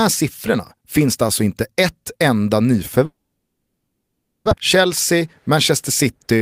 siffrorna finns det alltså inte ett enda nyförvärv Chelsea, Manchester City,